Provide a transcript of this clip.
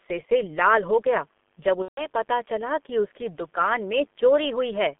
गुस्से से लाल हो गया जब पता चला कि उसकी दुकान में चोरी हुई है।